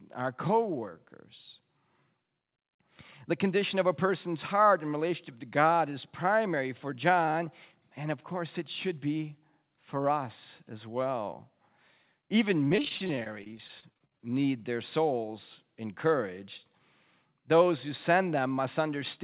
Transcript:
our coworkers? The condition of a person's heart in relationship to God is primary for John, and of course, it should be for us as well. Even missionaries need their souls encouraged. Those who send them must